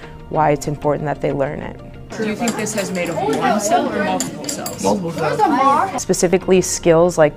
why it's important that they learn it. Do you think this has made of one cell or multiple cells? Multiple cells. Specifically skills like